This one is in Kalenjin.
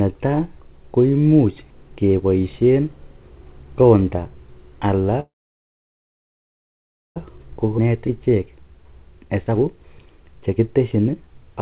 neta koimuch keboishen counter alaa korek kinet ichek isabu chekiteshin